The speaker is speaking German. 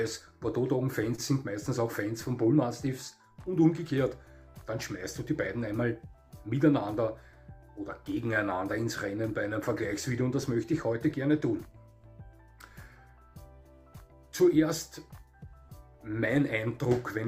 weiß, Bordeaux-Doggen-Fans sind meistens auch Fans von Bullmastiffs, und umgekehrt, dann schmeißt du die beiden einmal miteinander oder gegeneinander ins Rennen bei einem Vergleichsvideo und das möchte ich heute gerne tun. Zuerst mein Eindruck, wenn